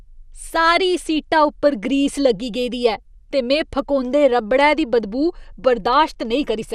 सारी सीटा उप्पर ग्रीस लग्गी गेदी ऐ ते में फकोंदे रबड़ै दी बदबू बर्दाश्त नेईं करी